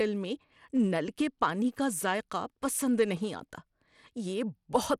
میں نل کے پانی کا ذائقہ پسند نہیں آتا، یہ بہت